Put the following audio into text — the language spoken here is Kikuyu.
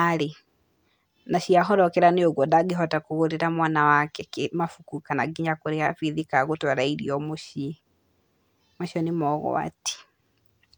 kamarĩ, naciahorokera nĩũguo ndangĩhota kũgũrĩra mwana wake kĩ mabuku kana nginya kũrĩha bithi ka gũtwara irio mũciĩ, macio nĩ mogwati,